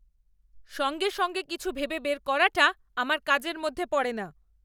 সঙ্গে সঙ্গে কিছু ভেবে বের করাটা আমার কাজের মধ্যে পড়ে না।